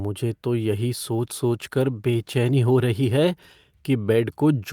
मुझे तो यही सोच सोचकर बेचैनी हो रही है कि बेड को